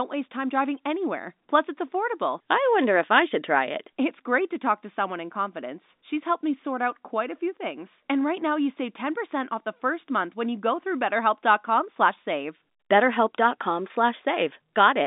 don't waste time driving anywhere. Plus it's affordable. I wonder if I should try it. It's great to talk to someone in confidence. She's helped me sort out quite a few things. And right now you save 10% off the first month when you go through betterhelp.com/save. betterhelp.com/save. Got